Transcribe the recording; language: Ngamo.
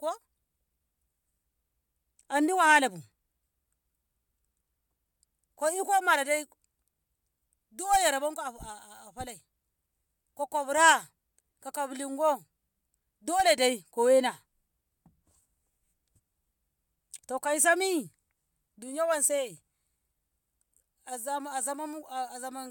andi wahalabu ko iko maradai dole rabonko a falei ko kofra ka kaflingo dolene ko wena, to kausomi duniya wanse azaman